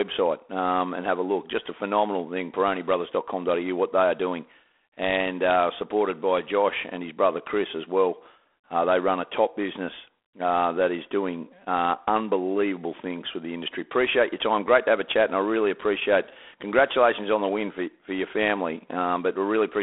website um, and have a look. Just a phenomenal thing, pirronebrothers.com.au, what they are doing. And uh, supported by Josh and his brother Chris as well. Uh, they run a top business uh, that is doing uh, unbelievable things for the industry. Appreciate your time. Great to have a chat, and I really appreciate. Congratulations on the win for, for your family, um, but we really